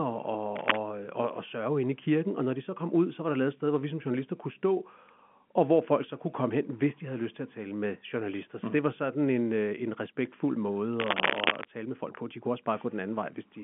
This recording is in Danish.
og, og, og, og, og sørge inde i kirken, og når de så kom ud, så var der lavet et sted, hvor vi som journalister kunne stå, og hvor folk så kunne komme hen, hvis de havde lyst til at tale med journalister. Så mm. det var sådan en, øh, en respektfuld måde at, at tale med folk på. De kunne også bare gå den anden vej, hvis de,